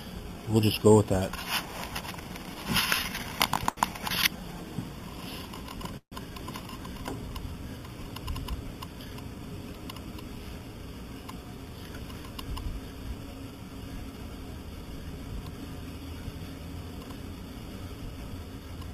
we'll just go with that.